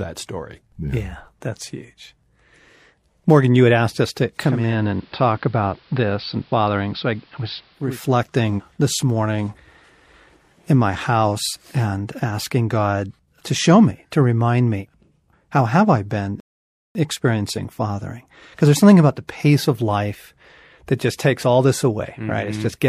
that story. Yeah. yeah, that's huge. Morgan, you had asked us to come in and talk about this and fathering. So I, I was reflecting this morning in my house and asking God to show me, to remind me, how have I been experiencing fathering? Because there's something about the pace of life that just takes all this away, mm-hmm. right? It's mm-hmm. just get